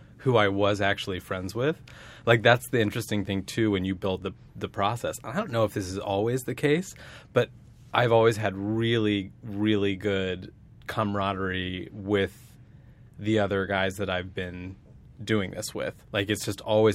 who I was actually friends with. Like that's the interesting thing too when you build the the process. I don't know if this is always the case, but I've always had really really good camaraderie with the other guys that I've been doing this with. Like it's just always